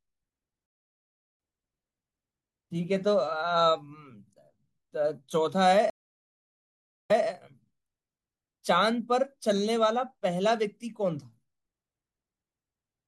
ठीक है तो अम, त- चौथा है चांद पर चलने वाला पहला व्यक्ति कौन था